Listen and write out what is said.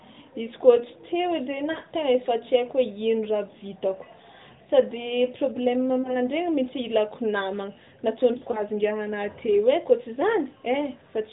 izy koa tsy teo edy anà tena efa tsy haiko hoe ino raha vitako, sady problème an-dregny mihitsy ilako namagna, natsôntsoko azy ngiahy anà teo kôa tsy zany, ehe, fa